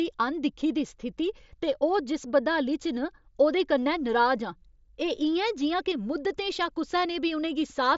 दी अनदिक्खी दी स्थिति ते ओह् जिस बदहाली च न, ओह्दे कन्नै नराज आं। एह् इ'यां ऐ जि'यां के मुद्दतें शा कुसै ने बी उ'नें गी साफ